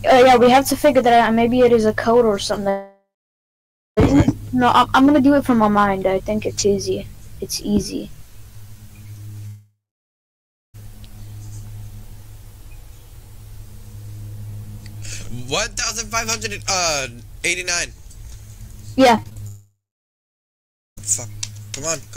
yeah, we have to figure that out. Maybe it is a code or something wait. wait, wait. no, I'm, I'm gonna do it from my mind. I think it's easy. It's easy. One thousand five hundred uh eighty nine. Yeah. Fuck. Come on,